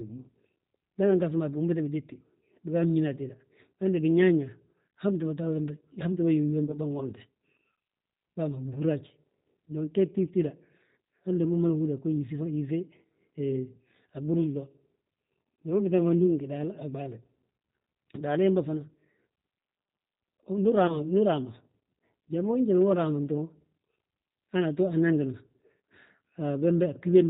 handommu. Dango ngaŧi mo a bi, unbiiŧa bidétte, biga bñín a téda, hande binyaa yaa hamti bàa ta wembe, hamti bàa yuu wembe bânwomte. Bàa ma bihúri haj, dong ge gtidi gtida, handembe umada húri yaa go híŧe, hee aɓunu glo. Njali ma ubiiŧa bembe ndu ugí ngi daal a ɓaale; Daali hembe fana, ndu uraa ma njaloo njal wo raamani doroŋ hana ato anaŋdina, bembe, bgi bembe